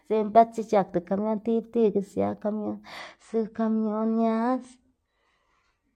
dzekna bëtc̲h̲e c̲h̲akda kamion tib tibaga sia kamion zu kamion ñaz,